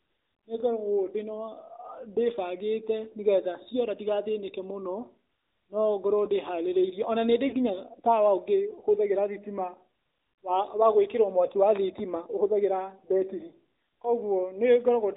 nĩngoragwo ndĩbangĩte nĩgetha ciora ndĩgathĩnĩke mũno no ngorwo ndĩharĩrĩirie, ona nĩndĩ nginya tawa ũngĩ ũhũthagĩra thitima wa gwĩkĩrwo mwaki wa thitima ũhũthagĩra betiri, kũgwo nĩngoragwo